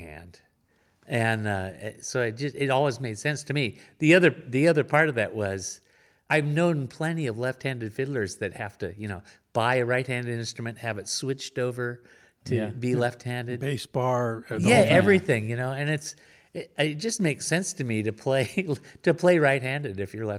hand, and uh, so it just it always made sense to me. The other the other part of that was. I've known plenty of left-handed fiddlers that have to, you know, buy a right-handed instrument, have it switched over to yeah. be left-handed. Bass bar, uh, yeah, everything, you know, and it's it, it, just makes sense to me to play to play right-handed if you're